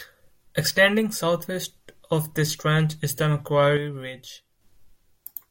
Extending southwest of this trench is the Macquarie Ridge.